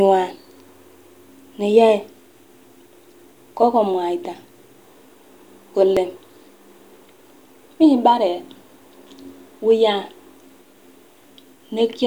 neyoe kokomwaita kole mi mbaret uyan nekioldo